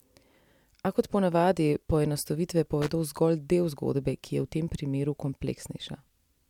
A kot po navadi poenostavitve povedo zgolj del zgodbe, ki je v tem primeru kompleksnejša.